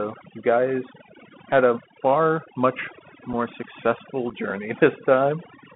you guys had a far much more successful journey this time.